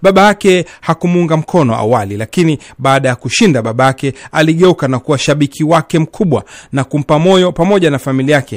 Baba yake hakumuunga mkono awali, lakini baada ya kushinda, baba yake aligeuka na kuwa shabiki wake mkubwa na kumpa moyo pamoja na familia serikali yake,